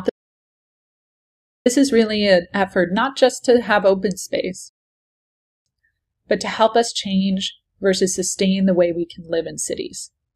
the this is really an effort not just to have open space, but to help us change versus sustain the way we can live in cities.